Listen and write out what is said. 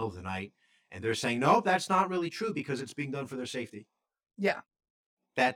of the night. And they're saying, nope, that's not really true because it's being done for their safety. Yeah.